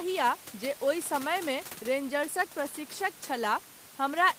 जे ओहि समयमे रेन्जर्सक प्रशिक्षक छलाह, हमरा